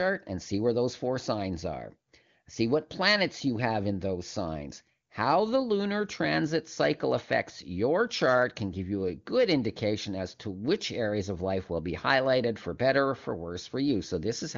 chart and see where those four signs are. See what planets you have in those signs. How the lunar transit cycle affects your chart can give you a good indication as to which areas of life will be highlighted for better or for worse for you. So this is